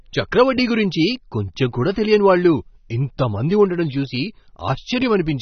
చక్రవడ్డీ గురించి కొంచెం కూడా తెలియని వాళ్ళు ఇంత మంది ఉండటం చూసి ఆశ్చర్యమనిపించింది.